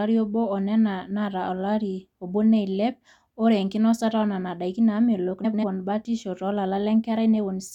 obo o nena naata olari obo neilep, ore enkinosata oonena daiki naamelook nepon batishu toolala lenkerai nepon